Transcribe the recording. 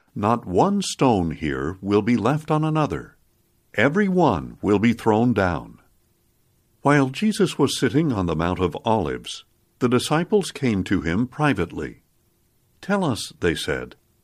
not one stone here will be left on another. Every one will be thrown down. While Jesus was sitting on the Mount of Olives, the disciples came to him privately. Tell us, they said,